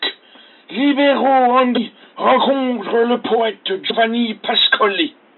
Libero Andreotti rencontre et le poète Giovanni Pascoli.